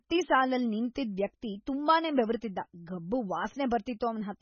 ಸಾಲಲ್ ನಿಂತಿದ್ ವ್ಯಕ್ತಿ ತುಂಬಾನೇ ಬೆವರ್ತಿದ್ದ, ಗಬ್ಬು ವಾಸ್ನೆ ಬರ್ತಿತ್ತು ಅವ್ನ್ ಹತ್ರ.